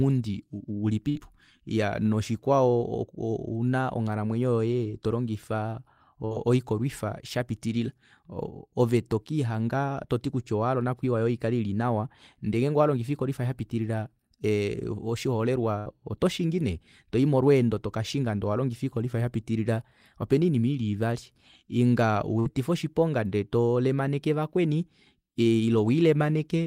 ounghundi ulipipo iya noshikwao ouna onghalamwenyo yoye tolongifa oikolwifa shapitilila ove tokiihanga toti kutya owahala onakwiiwa yoye ikale ili nawa ndeengenge owalongifa oikolwifa shapitilila oshiholelwa otoshingi nee toyi molweendo tokashinga ndee owalongifa oikolwifa shapitilila opena oinima ili ivali inga weetife oshiponga ndee tolemaneke vakweni ile wiilemaneke